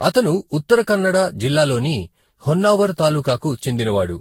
అతను ఉత్తర కన్నడ జిల్లాలోని హొన్నావర్ తాలూకాకు చెందినవాడు.